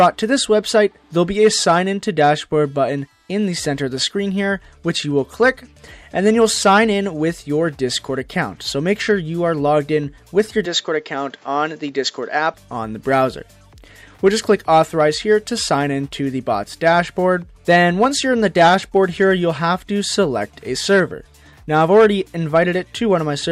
brought to this website, there'll be a sign into dashboard button in the center of the screen here, which you will click, and then you'll sign in with your Discord account. So make sure you are logged in with your Discord account on the Discord app on the browser. We'll just click authorize here to sign into the bot's dashboard. Then once you're in the dashboard here, you'll have to select a server. Now I've already invited it to one of my